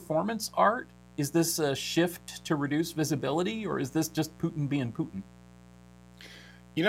performance art? Is this a shift to reduce visibility, or is this just Putin being Putin? You